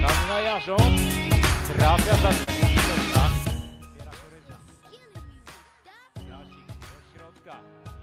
na Jarzą trafia za przekroczna. Zbiera koryta. Jasik do środka.